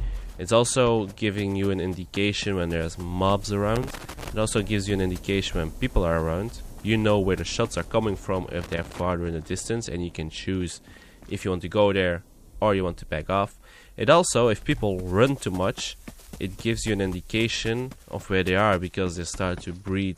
It's also giving you an indication when there's mobs around. It also gives you an indication when people are around. You know where the shots are coming from if they're farther in the distance and you can choose if you want to go there or you want to back off. It also, if people run too much, it gives you an indication of where they are because they start to breathe